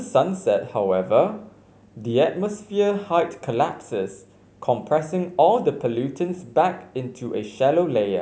sunset however the atmosphere height collapses compressing all the pollutants back into a shallow layer